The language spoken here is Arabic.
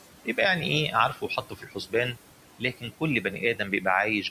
بيبقى يعني ايه عارفه وحطه في الحسبان لكن كل بني ادم بيبقى عايش